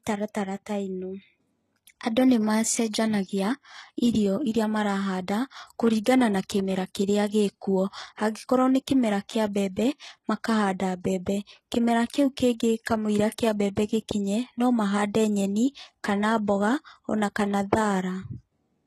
mĩtaratara ta ĩno: andũ nĩ macenjanagĩa irio ĩria marahanda kũringana na kĩmera kĩrĩa gĩkuo, hangĩkorwo nĩ kĩmera kĩa mbembe, makahanda mbembe, kĩmera kĩu kĩngĩ kamũira kĩa mbembe gĩkinye, no mahande nyenĩ kana mboga ona kana thara.